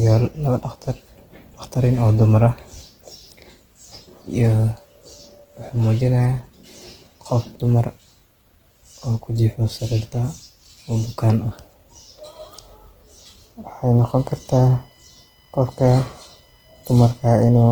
iyo 2 dhakhtar oo dumar ah iyo qof dumar ah oo jiifto sariirta oo bukaan ah. Waxaay noqoni kartaa in qofka dumarka uu